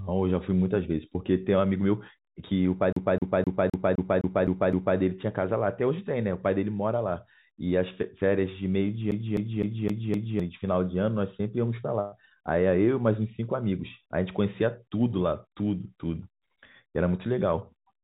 Não, eu já fui muitas vezes, porque tem um amigo meu que o pai dele tinha casa lá, até hoje tem, né? O pai dele mora lá. E as fe- férias de meio de e de final de ano, nós sempre íamos para lá. Aí era eu e mais uns cinco amigos. A gente conhecia tudo lá, tudo, tudo. E era muito legal.